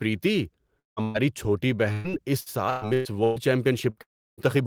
پریتی! ہماری چھوٹی بہن اس سال مس ورلڈ چیمپئن شپ منتخب